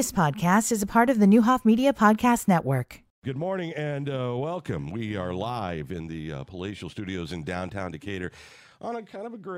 podcast is a part of the Neuhoff Media Podcast Network. Good morning and uh, welcome. We are live in the uh, Palatial Studios in downtown Decatur on a kind of a gray